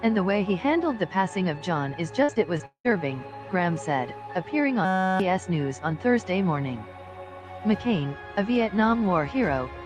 And the way he handled the passing of John is just it was disturbing, Graham said, appearing on CBS News on Thursday morning. McCain, a Vietnam War hero,